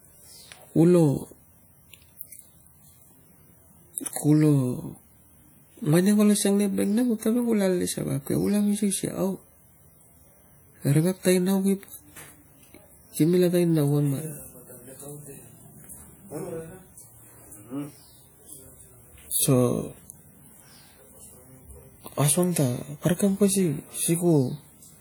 kulo, kulo mani kolos sian nai bank, kulo taping ta kula alis arap ke, kula misuse ia, au, rirap tainaue kl buat ki mela tainau kam mari, so asuang ta, parik ka ang kuai si, siku,